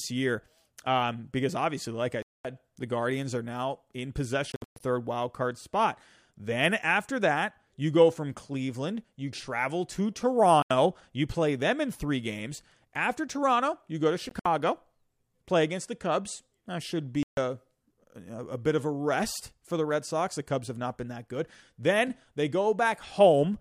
year um, because obviously, like I said, the Guardians are now in possession of the third wild card spot. Then after that, you go from Cleveland, you travel to Toronto, you play them in three games. After Toronto, you go to Chicago, play against the Cubs. That should be a a bit of a rest for the Red Sox. The Cubs have not been that good. Then they go back home,